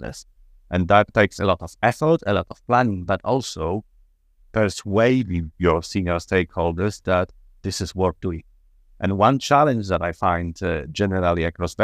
And that takes a lot of effort, a lot of planning, but also persuading your senior stakeholders that this is worth doing. And one challenge that I find uh, generally across